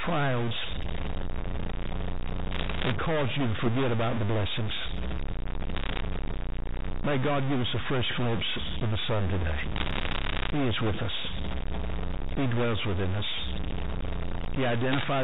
trials and caused you to forget about the blessings. May God give us a fresh glimpse of the Son today. He is with us. He dwells within us. He identifies